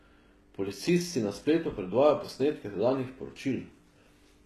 Policist si na spletu predvaja posnetke tedanjih poročil.